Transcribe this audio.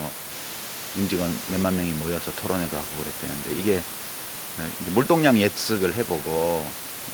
뭐 임직원 몇만 명이 모여서 토론회도 하고 그랬대는데 이게 어, 이제 몰동량 예측을 해보고